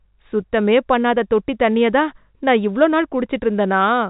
சுத்தமே பண்ணாத தொட்டி தண்ணிய தான் , நான் இவ்வளவு நாள் குடிச்சிட்டு இருந்தேனா?